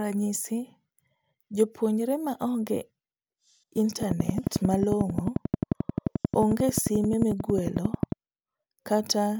ranyisi, japuonjre maonge internate malong'o, oonge sime migwelo kata